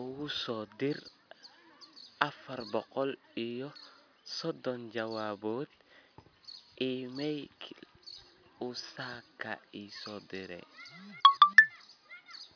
ugu soo dir afar boqol iyo soddon jawaabood iimaylkii uu saaka ii soo diray